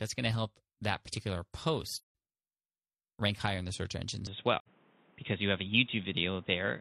that's going to help that particular post rank higher in the search engines as well because you have a YouTube video there